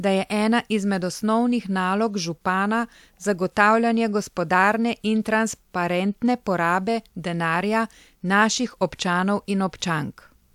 da je ena izmed osnovnih nalog župana zagotavljanje gospodarne in transparentne porabe denarja naših občanov in občank.